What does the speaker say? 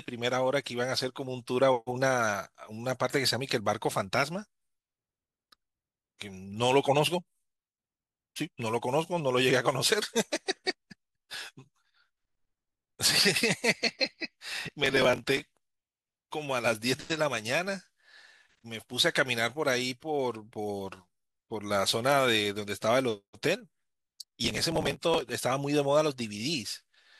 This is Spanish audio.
primera hora que iban a hacer como un tour a una, a una parte que se llama y que el barco fantasma, que no lo conozco, sí, no lo conozco, no lo llegué a conocer. Sí. me levanté como a las 10 de la mañana, me puse a caminar por ahí, por, por, por la zona de donde estaba el hotel, y en ese momento estaba muy de moda los DVDs,